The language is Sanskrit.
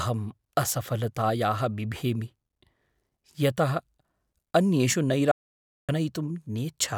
अहम् असफलतायाः बिभेमि, यतः अन्येषु नैराश्यं जनयितुं नेच्छामि।